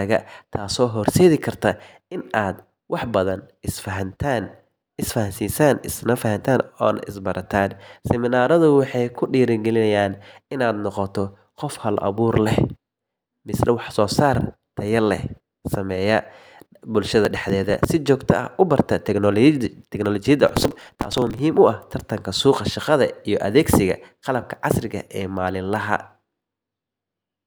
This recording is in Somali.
taasoo horseedi karta in aad wax badan isdhaafsataan. Siminaarradu waxay ku dhiirrigeliyaan inaad noqoto qof hal abuur leh, si joogto ah u barta tiknoolajiyadda cusub, taasoo muhiim u ah tartanka suuqa shaqada iyo adeegsiga qalabka casriga ah ee maalinlaha. Ugu dambayn, fahamka kombuyuutarka wuxuu furayaa albaabyo badan oo nololeed, sida shaqooyin toos ah, waxbarasho online ah, iyo xitaa ganacsi aad adigu si madax bannaan u waddo, sidaas darteedna waa muhiim in qof walba uu fursad u helo tababarro